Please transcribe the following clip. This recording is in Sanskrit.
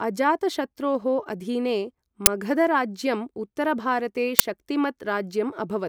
अजातशत्रोः अधीने मगधराज्यम् उत्तरभारते शक्तिमत् राज्यम् अभवत्।